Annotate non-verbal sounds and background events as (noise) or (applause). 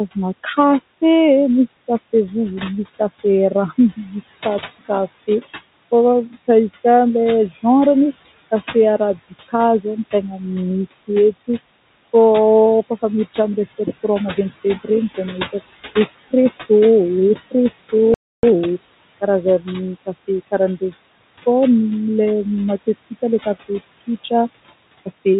Karazagna kafe: misy kafe vovogny, misy kafe ranony, (laughs) misy tsatson-kafe fô ka izy koà amin'le genre-ny kafe arabicca zô ny tegna misy eto fô (hesitation) kôfa miditra amin'ny restaurant maventiventy regny vô mahita expresso, espresso karazagna kafe kara an'iregny fô nin'le matetiky hita le kafe tsotra, kafe